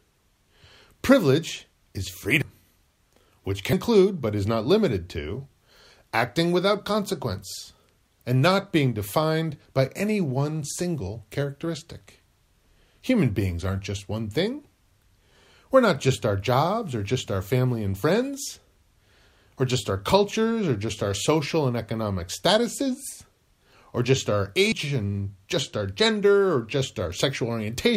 Privilege is freedom, which can include, but is not limited to, acting without consequence and not being defined by any one single characteristic. Human beings aren't just one thing. We're not just our jobs or just our family and friends, or just our cultures or just our social and economic statuses, or just our age and just our gender or just our sexual orientation